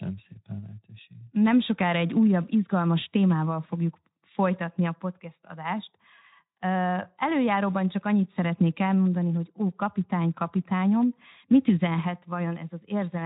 szépen a lehetőséget. Nem sokára egy újabb, izgalmas témával fogjuk folytatni a podcast adást. Előjáróban csak annyit szeretnék elmondani, hogy ó, kapitány, kapitányom, mit üzenhet vajon ez az érzelemdús